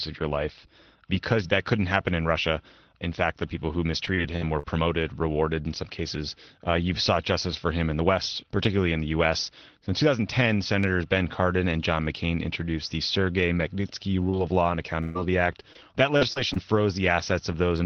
of your life because that couldn't happen in Russia. In fact, the people who mistreated him were promoted, rewarded in some cases. Uh, you've sought justice for him in the West, particularly in the U.S. So in 2010, Senators Ben Cardin and John McCain introduced the Sergei Magnitsky Rule of Law and Accountability Act. That legislation froze the assets of those